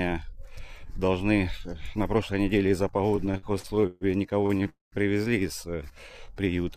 должны э, на прошлой неделе из-за погодных условий никого не привезли из э, приюта.